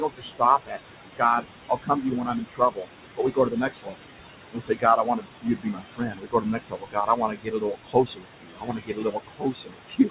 don't just stop at God, I'll come to you when I'm in trouble, but we go to the next level we say, God, I want you to be my friend. We go to the next level. God, I want to get a little closer with you. I want to get a little closer with you.